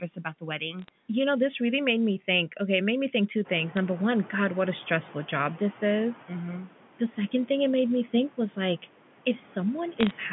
about the wedding. You know, this really made me think. Okay, it made me think two things. Number one, God, what a stressful job this is. Mm-hmm. The second thing it made me think was like, if someone is